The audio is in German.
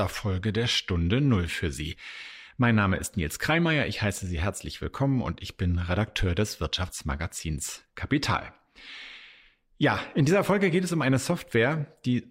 Osterfolge der Stunde Null für Sie. Mein Name ist Nils Kreimeier, ich heiße Sie herzlich willkommen und ich bin Redakteur des Wirtschaftsmagazins Kapital. Ja, in dieser Folge geht es um eine Software, die